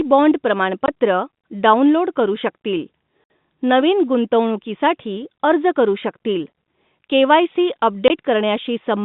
bond प्रमाणपत्र download करू शकतील, नवीन गुंतवणुकीसाठी अर्ज करू शकतील, केवायसी अपडेट करण्याशी